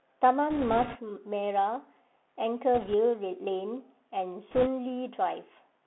Taman Mas Merah Anchorvale Lane and Soon Lee Drive